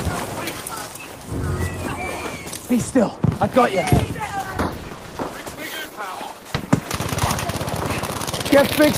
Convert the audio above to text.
still. I've got you. Get fixed